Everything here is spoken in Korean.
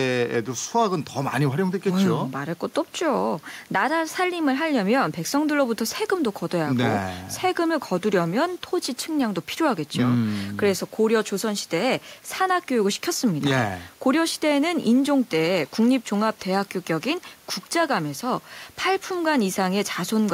시대에도 수학은 더 많이 활용됐겠죠. 음, 말할 것도 없죠. 나라 살림을 하려면 백성들로부터 세금도 걷어야 하고 네. 세금을 거두려면 토지 측량도 필요하겠죠. 음. 그래서 고려 조선 시대에 산학 교육을 시켰습니다. 네. 고려 시대에는 인종 때 국립종합대학교 격인 국자감에서 8품간 이상의 자손과